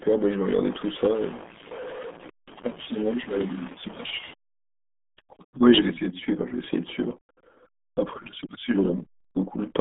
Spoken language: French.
bah je vais regarder tout ça. euh, Tranquillement, je vais regarder des petits matchs. Oui, je vais essayer de suivre, je vais essayer de suivre. Après, je sais pas si j'aurai beaucoup le